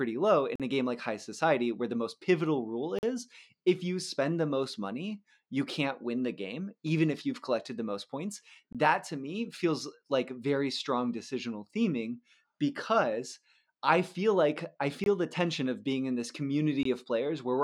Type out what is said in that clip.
pretty low in a game like High Society, where the most pivotal rule is if you spend the most money, you can't win the game, even if you've collected the most points. That to me feels like very strong decisional theming because I feel like I feel the tension of being in this community of players where